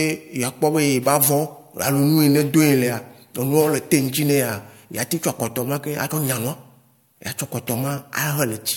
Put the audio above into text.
eva kpɔ be ebavɔ alo nu yi ne do ye lea, enuwa le te ŋtsi nɛa, ya teŋ tsɔ akɔtɔ ma ke a tsɔ nya nua, ya tsɔ akɔtɔ ma a le tsi,